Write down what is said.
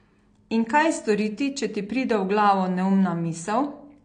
In kaj storiti, če ti pride v glavo neumna misel?